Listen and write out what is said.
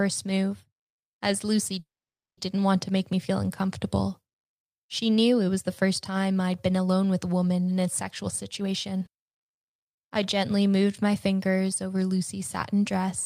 first move, as Lucy didn't want to make me feel uncomfortable. She knew it was the first time I'd been alone with a woman in a sexual situation. I gently moved my fingers over Lucy's satin dress